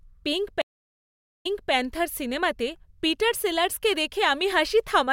pink Panther' সিনেমাতে Peter সেলার্সকে দেখে আমি হাসি থামাতেই